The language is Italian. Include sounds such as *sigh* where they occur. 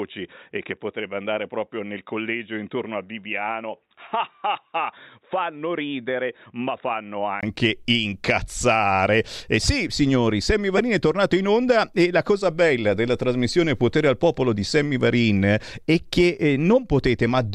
voci eh, che potrebbe andare proprio nel collegio intorno a Bibiano *laughs* fanno ridere, ma fanno anche incazzare. E eh, sì, signori, Sammy Varin è tornato in onda e la cosa bella della trasmissione Potere al Popolo di Sammy Varin è che eh, non potete, ma